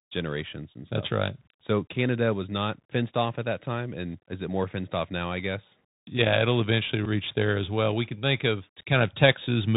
generations and stuff. That's right. So Canada was not fenced off at that time, and is it more fenced off now? I guess. Yeah, it'll eventually reach there as well. We can think of kind of Texas